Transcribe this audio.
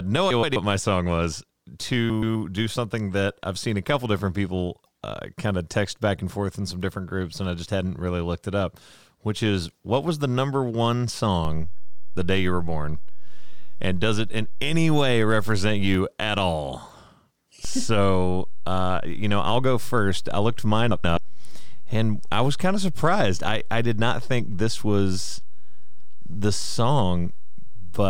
no idea what my song was to do something that I've seen a couple different people uh, kind of text back and forth in some different groups, and I just hadn't really looked it up, which is what was the number one song the day you were born? And does it in any way represent you at all? So, uh, you know, I'll go first. I looked mine up and I was kind of surprised. I, I did not think this was the song,